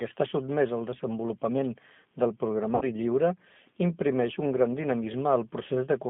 què està sotmès el desenvolupament del programari lliure imprimeix un gran dinamisme al procés de